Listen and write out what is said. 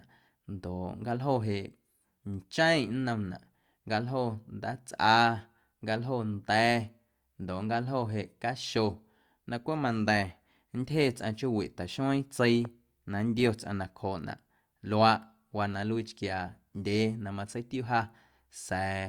ndoꞌ nncaljo jeꞌ ncheⁿꞌ nnomnaꞌ, nncaljo ndaatsꞌa, nncjaljo nda̱ ndoꞌ nncaljo jeꞌ caxo na cweꞌ manda̱ nntyje tsꞌaⁿ chjoowiꞌ ta̱xmeiiⁿ tseii na nntio tsꞌaⁿ nacjooꞌnaꞌ luaaꞌwaa na nluii chquiaaꞌndyee na matseitiu ja sa̱a̱